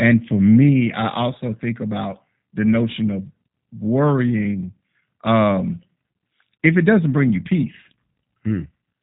and for me, I also think about the notion of worrying. Um, if it doesn't bring you peace, hmm.